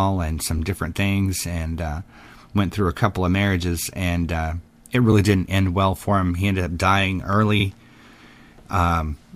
and some different things, and uh, went through a couple of marriages, and it really didn't end well for him. He ended up dying early. Um,